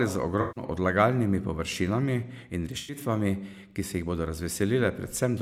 z ogromno odlagalnimi površinami in rešitvami, ki se jih bodo razveselile predvsem